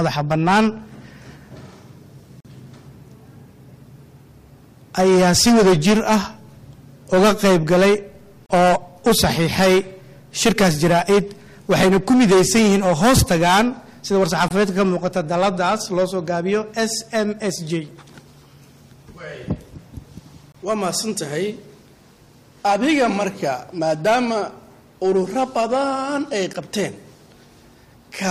madaxa bannaan ayaa si wada jir ah uga qayb galay oo u saxiixay shirkaas jaraa-id waxayna ku midaysan yihiin oo hoos tagaan sida war-saxaafadeedka ka muuqata daladaas loo soo gaabiyo s m s j waa maadsan tahay adiga marka maadaama ururo badan ay qabteen